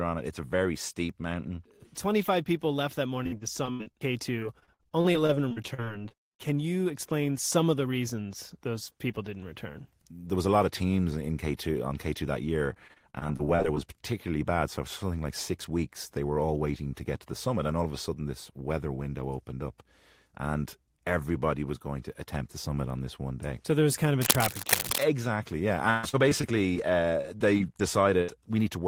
on it. It's a very steep mountain. Twenty five people left that morning to summit K two. Only eleven returned. Can you explain some of the reasons those people didn't return? There was a lot of teams in K two on K two that year, and the weather was particularly bad. So for something like six weeks, they were all waiting to get to the summit, and all of a sudden, this weather window opened up, and everybody was going to attempt the summit on this one day. So there was kind of a traffic jam. Exactly, yeah. And so basically, uh, they decided we need to work